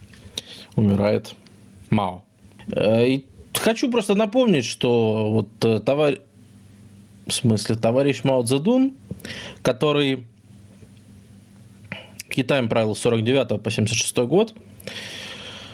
умирает Мао. Э, и Хочу просто напомнить, что вот э, товарищ, в смысле, товарищ Мао Цзэдун, который Китаем правил с 49 по 76 год,